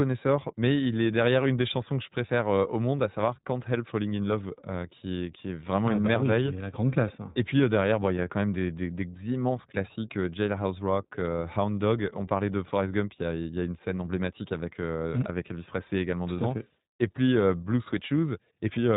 connaisseur, mais il est derrière une des chansons que je préfère euh, au monde, à savoir Can't Help Falling in Love, euh, qui, est, vraiment ah une bah merveille. et c'est la grande classe. Hein. Et puis euh, derrière, il y a quand même des, immenses classiques, Jailhouse Rock, Hound Dog. On parlait de Forrest Gump, il y, a, une scène emblématique avec, mm. Elvis Presley également dedans. Et puis Blue Sweat Shoes. Et puis